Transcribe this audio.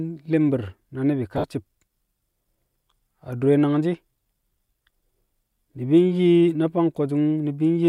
li̱mbi̱r na ni̱bi̱ karci̱b. Adure nangshi̱ ni̱bi̱ nyi na fang ko̱su̱ng ni̱bi̱